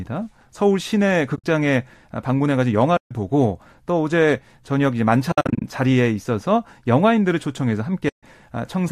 서울 시내 극장에 방문해가지고 영화를 보고 또 어제 저녁 이제 만찬 자리에 있어서 영화인들을 초청해서 함께 아, 청사